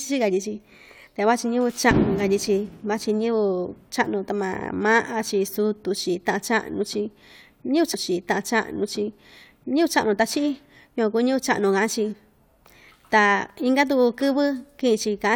kichi‑chi katyi‑chi ta vachi ñiyɨvɨ chaꞌnu katyi‑chi vachi ñiyɨvɨ chaꞌnu tama maꞌa‑chi sutu‑chi taꞌan chaꞌnu‑chi ñiyɨvɨ chaꞌnu ta ichiꞌi yukuan kuu ñiyɨvɨ chaꞌnu kaꞌan‑chi ta inka tuku kɨvɨ kiꞌi‑chi